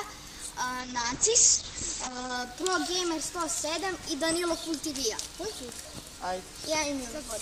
Nacis, Pro Gamer 107 i Danilo Kultivija. Ajde. Ja i Milo.